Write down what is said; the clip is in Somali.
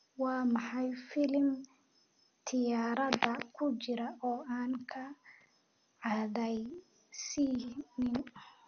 Waa maxay filim tiyaatarada ku jira oo aan kaa cadhaysiinin?